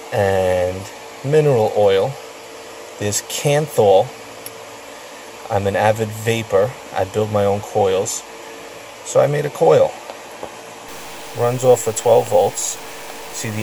and mineral oil. There's Kanthal. I'm an avid vaper. I build my own coils. So I made a coil. Runs off for 12 volts. See the